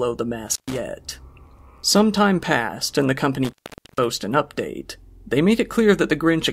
the mask yet. Some time passed, and the company post an update. They made it clear that the Grinch